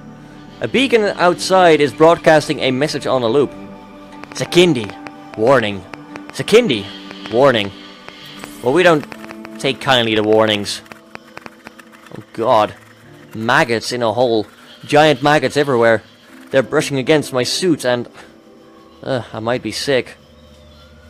A beacon outside is broadcasting a message on a loop. Sakindi, warning. Sakindi, warning. Well, we don't take kindly to warnings. Oh god. Maggots in a hole. Giant maggots everywhere. They're brushing against my suit and... I might be sick.